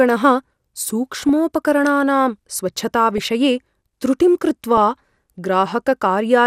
सूक्ष्मोपकरणानां स्वच्छताविषये त्रुटिं कृत्वा ग्राहककार्यालये